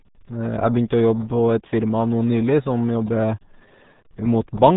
Jeg begynte å jobbe på et firma nå nylig som jobber imot